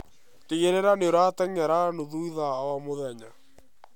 Tigĩrĩra nĩũrateng'era nuthu ithaa o mũthenya